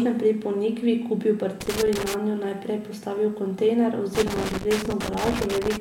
pri Ponikvi kupil parcelo in nanjo najprej postavil kontejner oziroma železno garažo, veliko